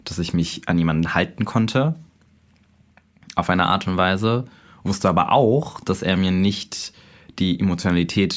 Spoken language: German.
dass ich mich an jemanden halten konnte. Auf eine Art und Weise. Wusste aber auch, dass er mir nicht die Emotionalität